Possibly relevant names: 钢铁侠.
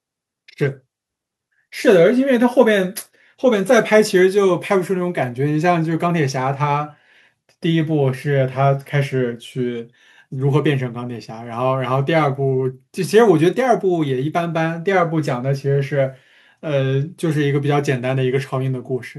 是。是的，而且因为他后边后边再拍，其实就拍不出那种感觉。你像就是钢铁侠，他第一部是他开始去如何变成钢铁侠，然后然后第二部，就其实我觉得第二部也一般般。第二部讲的其实是，呃，就是一个比较简单的一个超英的故事。